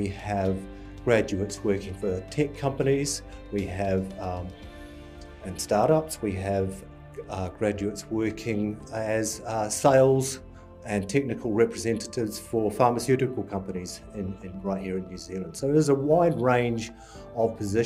have graduates working for tech companies. We have um, and startups. We have uh, graduates working as uh, sales and technical representatives for pharmaceutical companies in, in, right here in New Zealand. So there's a wide range of positions